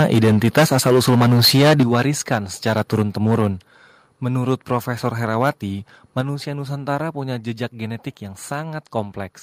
identitas asal-usul manusia diwariskan secara turun-temurun. Menurut Profesor Herawati, manusia Nusantara punya jejak genetik yang sangat kompleks.